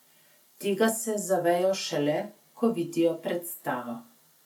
Tega se zavejo šele, ko vidijo predstavo.